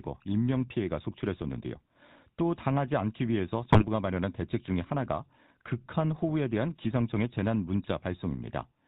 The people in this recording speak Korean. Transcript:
인명 피해가 속출했었는데요. 또 당하지 않기 위해서 정부가 마련한 대책 중에 하나가 극한 호우에 대한 기상청의 재난 문자 발송입니다.